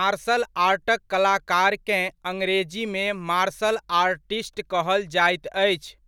Martial आर्टक कलाकारकेँ अंग्रेजीमे मार्शल आर्टिस्ट कहल जाइत अछि।